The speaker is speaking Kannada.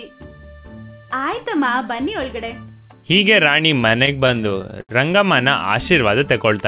ಆಯ್ತಮ್ಮ ಬನ್ನಿ ಒಳ್ಗಡೆ ಹೀಗೆ ರಾಣಿ ಮನೆಗೆ ಬಂದು ರಂಗಮ್ಮನ ಆಶೀರ್ವಾದ ತಗೊಳ್ತಾಳೆ